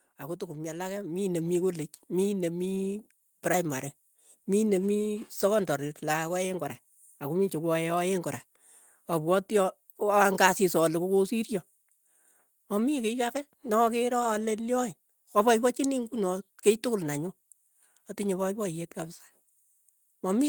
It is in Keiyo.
akotokomii alake, mii ne mii kolech, mi ne mii praimari, mi ne mii sekondori laak aeng' kora ako mii chekoae aeng' kora, apwati a ng'asis ale kokosirio, ma mii kiy ake ne akere ale lyoin, apaipachini ng'uno kei tukul nenyu, atinye poipoyet kapisa, ma mii